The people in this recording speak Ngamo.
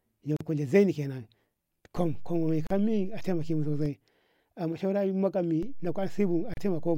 ya kula zaini kenan kum kum weika mi a taimake mu sosai amman saura na ko na sibo a taimako